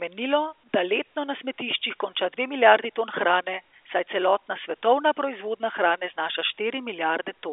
pomenilo, da letno na smetiščih konča dve milijardi ton hrane, saj celotna svetovna proizvodnja hrane znaša štiri milijarde